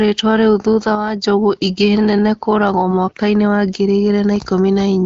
rĩtwa rĩu thutha wa njogu ĩngĩ nene kũragwo mwaka wa ngiri igĩrĩ ikumi na inya